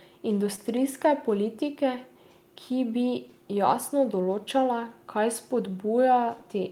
Industrijske politike, ki bi jasno določala, kaj spodbujati